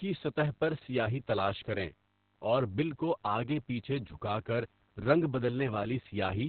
کی سطح پر سیاہی تلاش کریں اور بل کو آگے پیچھے جھکا کر رنگ بدلنے والی سیاہی